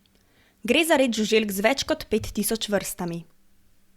Gre za red žuželk z več kot pet tisoč vrstami.